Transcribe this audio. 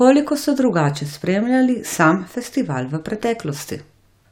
Koliko ste drugače spremljali sam festival v preteklosti?